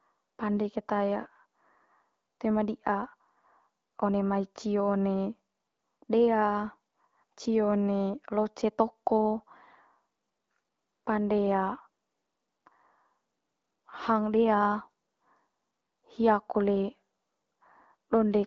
pande keta toe ma di'a. One mai cio one dea, cio one loce toko, pande hang dea. Hia kole donde